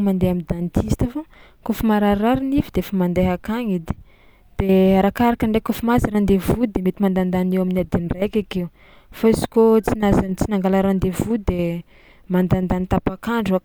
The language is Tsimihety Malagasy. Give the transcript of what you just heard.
mandeha am'dentiste fô kaofa mararirary nify de fa mandeha akagny edy de arakaraka ndraiky kaofa mahazo rendez-vous de mety mandanindany eo amin'ny adiny raiky akeo fô izy kôa tsy nazan- tsy nangala rendez-vous de mandanindany tapak'andro